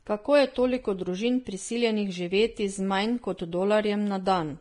Kako je toliko družin prisiljenih živeti z manj kot dolarjem na dan?